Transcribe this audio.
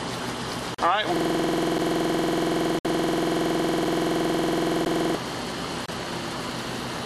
All right, we're